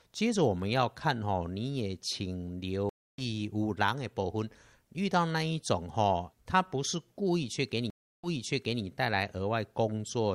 接着我们要看哈，你也请留意五郎的不婚遇到那一种哈，他不是故意去给你带来额外工作